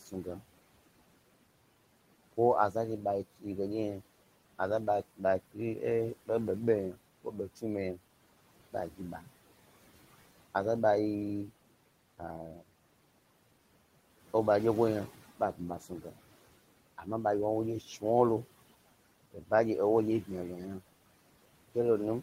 snu gem ko a zandye bayi ge dye yna, a za bafe ebebi yna ko ea tsem yna, ba gi bam, a zandye ba e ewo badyegom yna ba pmya bas nu gem. Amma ba yi ewo dye shi wnalo badye ewo dye e bmya lo yna hna ke lonum